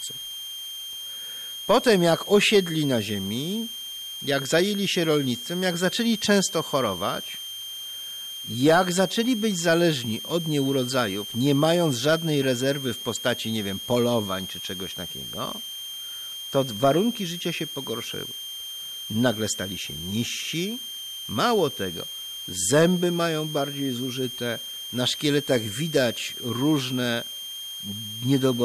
Potem, jak osiedli na ziemi, jak zajęli się rolnictwem, jak zaczęli często chorować, jak zaczęli być zależni od nieurodzajów, nie mając żadnej rezerwy w postaci, nie wiem, polowań czy czegoś takiego, to warunki życia się pogorszyły nagle stali się niżsi. Mało tego, zęby mają bardziej zużyte, na szkieletach widać różne niedobory